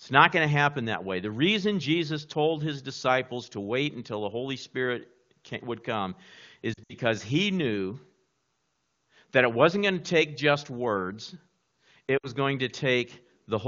It's not going to happen that way. The reason Jesus told his disciples to wait until the Holy Spirit would come is because he knew that it wasn't going to take just words, it was going to take the